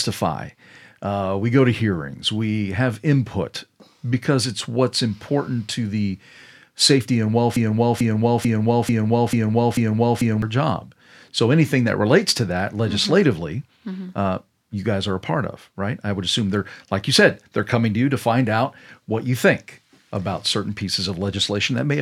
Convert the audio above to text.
testify. Uh, we go to hearings. We have input because it's what's important to the safety and welfare our job. So anything that relates to that legislatively, mm-hmm. uh, you guys are a part of, right? I would assume they're, like you said, they're coming to you to find out what you think about certain pieces of legislation that may